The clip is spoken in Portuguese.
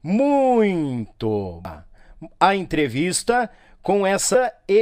Muito boa a entrevista com essa linda e